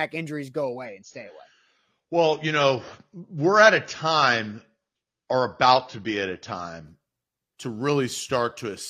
injuries go away and stay away. Well, you know, we're at a time, or about to be at a time, to really start to